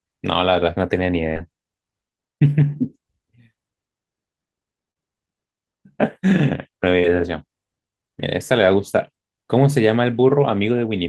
no, la verdad es que no tenía ni idea. Pero mire, esa sí. Mire, esta le va a gustar. ¿Cómo se llama el burro amigo de Winnie